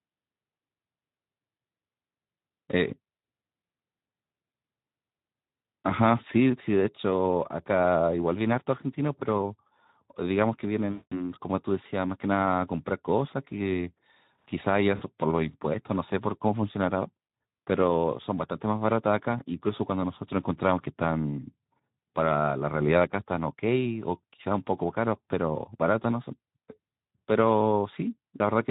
Eh, ajá, sí, sí, de hecho, acá igual viene harto argentino, pero digamos que vienen, como tú decías, más que nada a comprar cosas que quizá ya so- por los impuestos, no sé por cómo funcionará, pero son bastante más baratas acá, incluso cuando nosotros encontramos que están para la realidad de acá están ok o quizás un poco caros, pero baratas no son. Pero sí, la verdad que